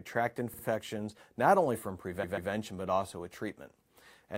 tract infections, not only from prevention, but also with treatment. And